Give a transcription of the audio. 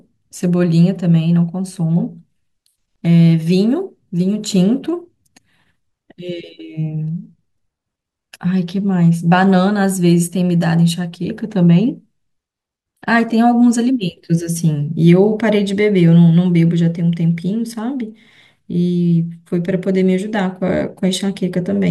cebolinha também, não consumo. é, vinho, vinho tinto. É, Ai, que mais? Banana, às vezes, tem me dado enxaqueca também. Ai, tem alguns alimentos, assim. E eu parei de beber, eu não, não bebo já tem um tempinho, sabe? E foi para poder me ajudar com a, com a enxaqueca também.